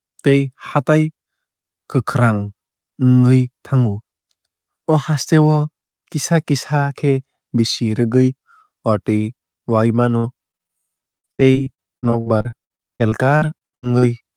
tei hatai kwkhrang wngui thango. O haste o kisa kisa khe bisi rwgui watui wai mano tei nokbar telkar wngui